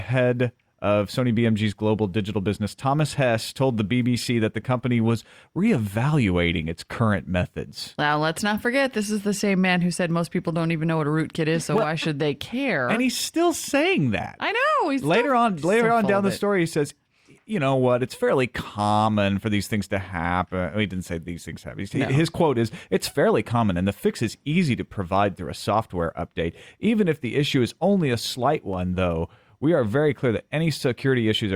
head of Sony BMG's global digital business, Thomas Hesse, told the BBC that the company was reevaluating its current methods. Now, let's not forget, this is the same man who said most people don't even know what a rootkit is, so well, why should they care? And he's still saying that. I know. later on, later on down it. the story, he says you know what? It's fairly common for these things to happen. He didn't say these things happen. No. His quote is, "It's fairly common, and the fix is easy to provide through a software update. Even if the issue is only a slight one, though." We are very clear that any security issues are